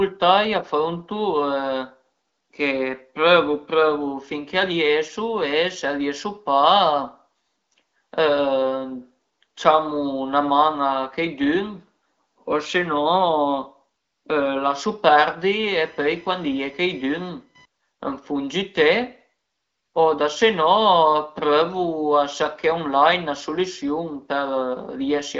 dificultà i afruntu che prövu prövu fin che riesu e se riesu pa ciamu 'na man a cheidün o se no lasu perdi e pöi cuandi a ie chiedün më fun giüté o da se ne prövu a cerché online 'na solüsiun për riesi